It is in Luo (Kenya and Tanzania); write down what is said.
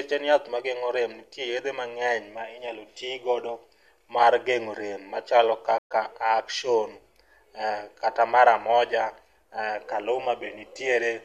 en yath mageng'o rem, nitie yedhe mang'eny ma inyalo tigodo mar gend'o rem machalo kaka Action, kata Mara Moja, Kaluma be nitiere